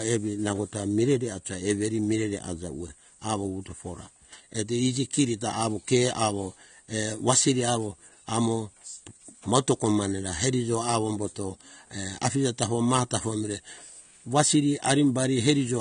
ai evi nangota mireri aja everi mireri aja uwe awo wutufora eto iji kirito awo ke awo err wasiri awo amo moto komanera herizo awo umbuto err afije ta hom mata homre wasiri arimbari erijo